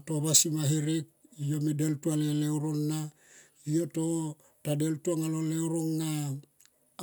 to vasima herek anga yo tadeltu ale leuro na to tadeltu alo leuro nga